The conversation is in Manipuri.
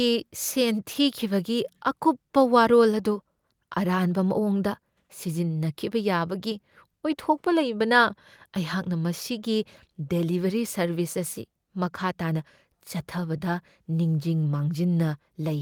ꯁꯦꯟ ꯊꯤꯈꯤꯕꯒꯤ ꯑꯀꯨꯞꯄ ꯋꯥꯔꯣꯜ ꯑꯗꯨ ꯑꯔꯥꯟꯕ ꯃꯑꯣꯡꯗ ꯁꯤꯖꯤꯟꯅꯈꯤꯕ ꯌꯥꯕꯒꯤ ꯑꯣꯏꯊꯣꯛꯄ ꯂꯩꯕꯅ ꯑꯩꯍꯥꯛꯅ ꯃꯁꯤꯒꯤ ꯗꯦꯂꯤꯕꯔꯤ ꯁꯔꯕꯤꯁ ꯑꯁꯤ ꯃꯈꯥ ꯇꯥꯅ ꯆꯠꯊꯕꯗ ꯅꯤꯡꯖꯤꯡ ꯃꯥꯡꯖꯤꯟꯅ